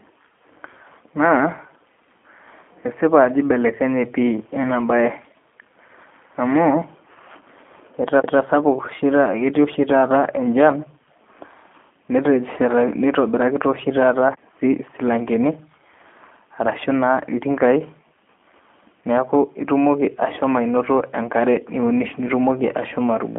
naa kesipa Ajo eibelekenye pii ena mbae amu ketii oshi taa enchan nitobiraki esilankeni ashu iltingai neeku etumoki ashomo anoto enkare nilo